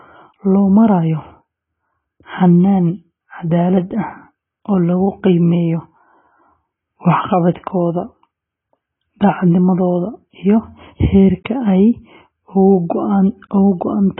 loo marayo hannaan caddaalad ah oo lagu qiimeeyo waxqabadkooda, daacadnimadooda iyo heerka ay uga go’an